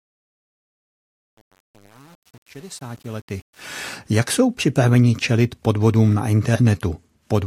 40 lety, nebo jako já před 60 lety? Jak jsou připraveni čelit podvodům na internetu?